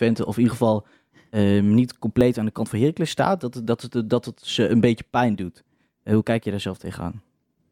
Twente. Of in ieder geval ehm, niet compleet aan de kant van Heracles staat. Dat, dat, dat, dat het ze een beetje pijn doet. Eh, hoe kijk je daar zelf tegenaan?